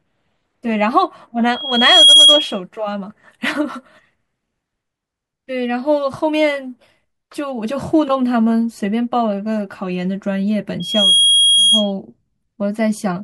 对，然后我哪我哪有那么多手抓嘛？对，然后后面就我就糊弄他们，随便报了个考研的专业，本校的。然后我在想，